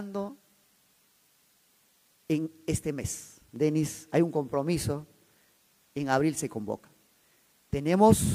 en este mes. Denis, hay un compromiso, en abril se convoca. Tenemos